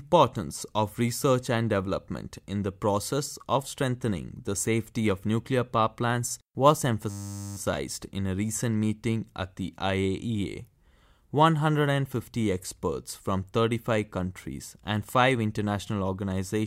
importance of research and development in the process of strengthening the safety of nuclear power plants was emphasized in a recent meeting at the IAEA. 150 experts from 35 countries and 5 international organizations